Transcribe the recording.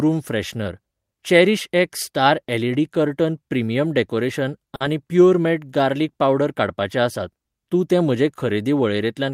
Room freshener, Cherish X Star LED. Curtain premium decoration आनी Puremate garlic powder काडपाचे आसात, तूं ते म्हजे खरेदी वळेरेंतल्यान